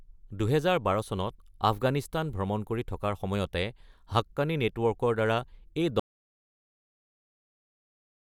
২০১২ চনত আফগানিস্তান ভ্ৰমণ কৰি থকাৰ সময়তে হাক্কানী নেটৱৰ্কৰ দ্বাৰা এই